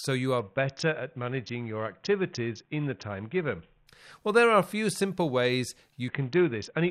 so you are better at managing your activities in the time given? Well, there are a few simple ways you can do this, and it